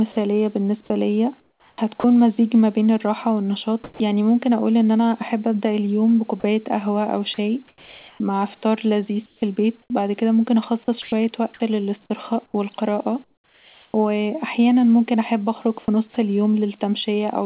المثالية بالنسبة ليا هتكون مزيج بين الراحة والنشاط. يعني ممكن أقول ان اناأحب أبدأ اليوم بكوباية قهوة أو شاي مع فطار لذيذ في البيت. بعد كده، ممكن أخصص شوية وقت للاسترخاء والقراءة، واحيانا ممكن احب أخرج في نص اليوم للتمشية أو